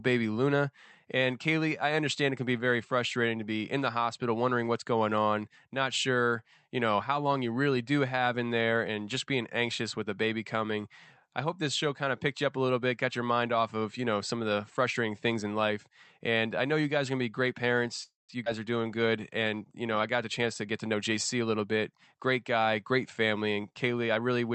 baby Luna. And Kaylee, I understand it can be very frustrating to be in the hospital wondering what's going on, not sure, you know, how long you really do have in there and just being anxious with the baby coming. I hope this show kind of picked you up a little bit, got your mind off of, you know, some of the frustrating things in life. And I know you guys are going to be great parents. You guys are doing good. And, you know, I got the chance to get to know JC a little bit. Great guy, great family. And Kaylee, I really wish